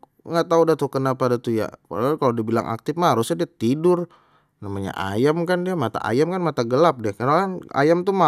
nggak tahu dah tuh kenapa ada tu ya padahal kalau dibilang aktif mah harusnya dia tidur namanya ayam kan dia mata ayam kan mata gelap deh, ayam tuh